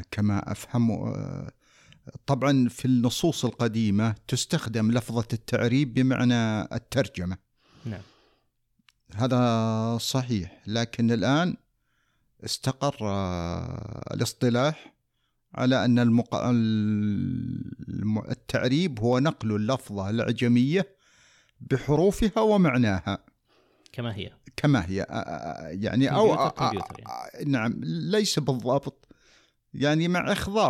كما أفهم آه، طبعا في النصوص القديمة تستخدم لفظة التعريب بمعنى الترجمة نعم هذا صحيح لكن الآن استقر الاصطلاح على أن المق... التعريب هو نقل اللفظة الأعجمية بحروفها ومعناها كما هي كما هي يعني أو يعني. نعم ليس بالضبط يعني مع